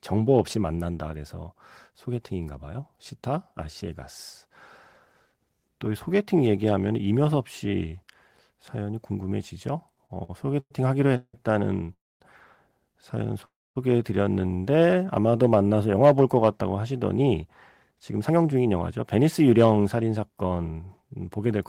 정보 없이 만난다 그래서 소개팅인가 봐요. 시타 아시에가스. 또 소개팅 얘기하면 이여섭씨 사연이 궁금해지죠. 어, 소개팅 하기로 했다는 사연 소개해 드렸는데 아마도 만나서 영화 볼 것 같다고 하시더니 지금 상영 중인 영화죠. 베니스 유령 살인 사건 음, 보게 될 것